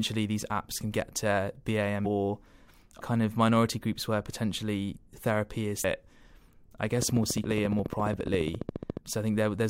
these apps can get to BAME or kind of minority groups where potentially therapy is it, I guess, more secretly and more privately. So I think there, there's